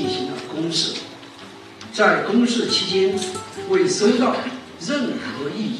行了公示。在公示期间未收到任何异议。